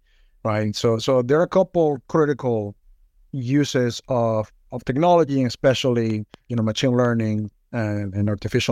right? So so there are a couple critical uses of of technology, especially you know machine learning and, and artificial